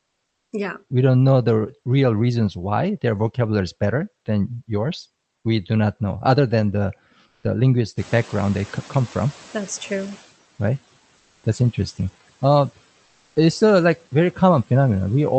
yeah. We don't know the real reasons why their vocabulary is better than yours. We do not know, other than the, the linguistic background they c- come from. That's true. Right? That's interesting. Uh, it's a like very common phenomenon. We